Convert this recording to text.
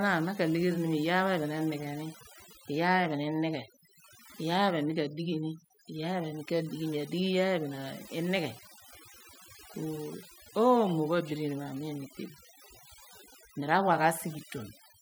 enaan iyaphe phen eni gheni iyaphen inighen iyaphe phen mika lighinii iyaphe phen mika dighi iyaphephen inighe omopho abirini mi mitebo mi rawa sighiton